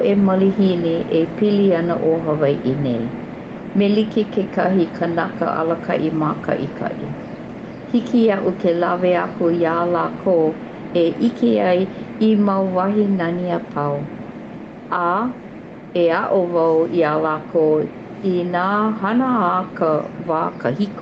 malihini e pili ana 'o Hawai'i nei me like kekahi kanaka alaka'i māka'ika'i. Hiki ia'u ke lawe aku ia lākou e 'ike ai i mau wahi nani apau, a e a'o wau iā lākou i nā hana a ka wā kahiko.